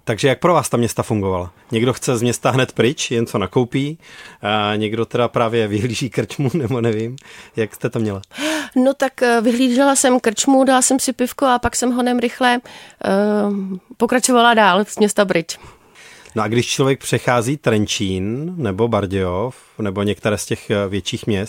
Takže jak pro vás ta města fungovala? Někdo chce z města hned pryč, jen co nakoupí, a někdo teda právě vyhlíží krčmu, nebo nevím, jak jste to měla? No tak eh, vyhlížela jsem krčmu, dala jsem si pivko a pak jsem honem rychle uh, pokračovala dál z města pryč. No a když člověk přechází Trenčín nebo Bardějov nebo některé z těch eh, větších měst,